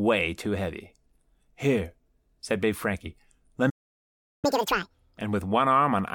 way too heavy. Here, said Big Frankie, let me give it a try. And with one arm on